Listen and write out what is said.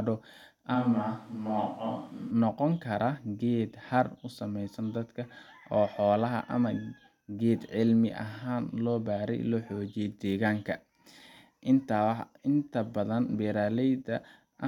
ama waxa uu noqon karaa geed hadh u sameeya dadka iyo xoolaha, ama geed cilmi ahaan loo beeray si loo xoojiyo deegaanka. Inta badan beeraleyda